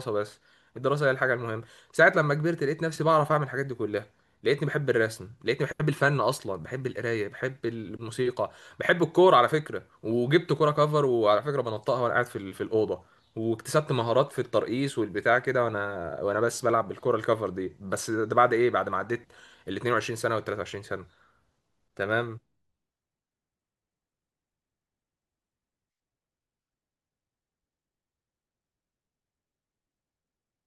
بس الدراسة هي الحاجة المهمة ساعة لما كبرت لقيت نفسي بعرف أعمل الحاجات دي كلها لقيتني بحب الرسم لقيتني بحب الفن أصلا بحب القراية بحب الموسيقى بحب الكورة على فكرة وجبت كورة كفر وعلى فكرة بنطقها وأنا قاعد في ال- في الأوضة واكتسبت مهارات في الترقيص والبتاع كده وأنا وأنا بس بلعب بالكورة الكفر دي بس ده بعد إيه بعد ما عديت ال 22 سنة وال 23 سنة تمام